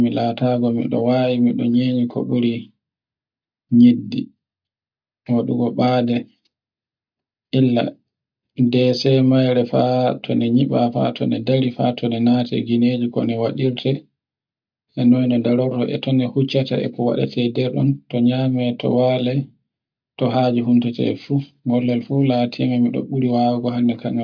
latango miɗo wawi miɗo nyemi ko ɓuri nyiddi. Wadugo ɓade illa ndesemaire faa tone nyiɓa faa tone dari faa tono nate gineje kone waɗirte, e noy ne darorto e tono fu iccata e ko waɗe te nder ɗun. ko nyame to wale to haji fumtete fu. Gollal fu latingal miɗo ɓuri wawogo hannde kal ngal